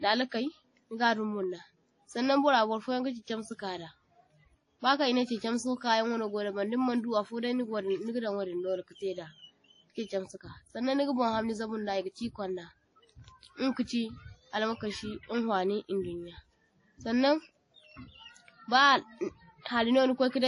dalakai niga dumbunda. Saŋnaŋ burra burfoyaŋ ga chaichamsi kada, bakaŋ e nai chaichasi kayaŋwano godabaŋ dimmaŋ du afodai niga wadin nidadaŋ wadin dole kataida ka chaichamsika, saŋnaŋ niga bonhamni zabunda ega chikonda inga kachi almakashi hinfani e dunya. Saŋnaŋ ba harrino nikwaikaday